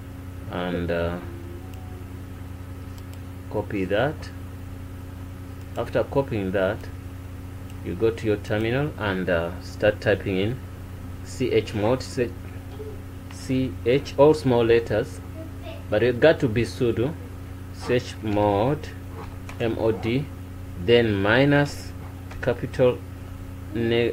and uh, copy that after copying that you go to your terminal and uh, start typing in chmod ch all small letters but it got to be sudo chmod mod then minus capital ne